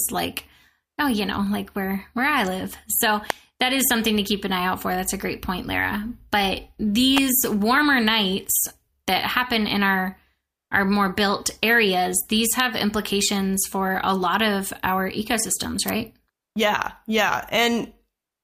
like oh, you know, like where where I live. So that is something to keep an eye out for. That's a great point, Lara. But these warmer nights that happen in our our more built areas, these have implications for a lot of our ecosystems, right? Yeah, yeah. And